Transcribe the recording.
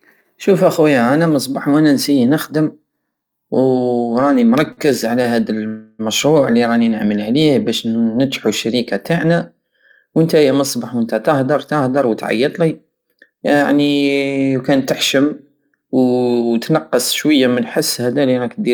شوفو اخويا انا مصبح وانا نسيي نخدم وراني مركز على هدا المشروع الي راني نعمل عليه بش نجحو الشريكة التاعنا ونتيا مصبح ونتا تهدر تهدر وتعيطلي يعني وكان تحشم وتنقس شوية من الحس هدا لي راك دير